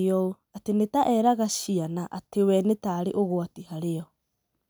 ũũ atĩ ni ta eraga ciana ati wee nĩ tarĩ ũgwati harĩ o.